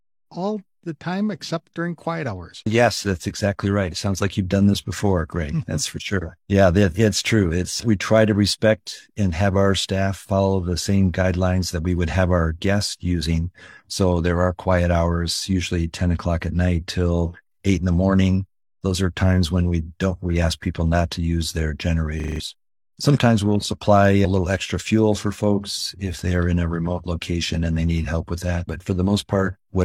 all the time except during quiet hours. Yes, that's exactly right. It sounds like you've done this before, Greg. Mm-hmm. That's for sure. Yeah, that, it's true. It's we try to respect and have our staff follow the same guidelines that we would have our guests using. So there are quiet hours, usually ten o'clock at night till eight in the morning. Those are times when we don't we ask people not to use their generators. Sometimes we'll supply a little extra fuel for folks if they're in a remote location and they need help with that. But for the most part,